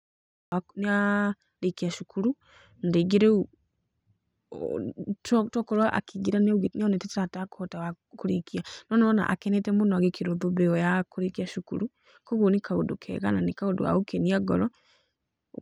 arĩkia cukuru, na rĩngĩ rĩu, tokorwo akĩingĩra nĩ onete ta atekũhota kũrĩkia, no nĩ wona akenete mũno akĩhumbwo thũmbĩ ĩyo ya kũrĩkia cukuru, koguo nĩ kaũndũ kega na nĩ kaũndũ gagũkenia ngoro,